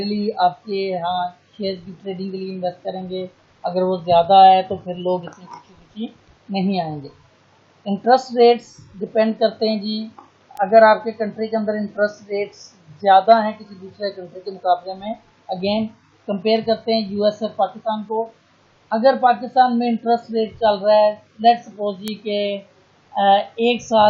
readily आपके यहाँ share की ट्रेडिंग के लिए इन्वेस्ट करेंगे अगर वो ज़्यादा है तो फिर लोग इतनी खुशी खुशी नहीं आएंगे इंटरेस्ट रेट्स डिपेंड करते हैं जी अगर आपके कंट्री के अंदर इंटरेस्ट रेट्स ज़्यादा हैं किसी दूसरे कंट्री के मुकाबले में अगेन कंपेयर करते हैं यूएस और पाकिस्तान को अगर पाकिस्तान में इंटरेस्ट रेट चल रहा है लेट्स सपोज जी के एक साल